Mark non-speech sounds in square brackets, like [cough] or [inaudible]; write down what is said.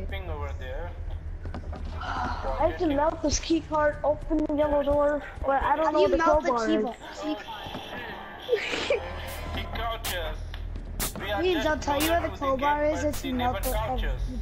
jumping over there. [sighs] I can melt this key card, open the yellow door, but I don't How know do you the melt the keyboard? Key oh, he Means I'll tell you where the crowbar is if you melt the. You